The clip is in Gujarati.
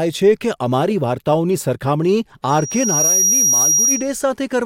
થાય છે કે અમારી વાર્તાઓની સરખામણી આર.કે. નારાયણની માલગુડી ડેઝ સાથે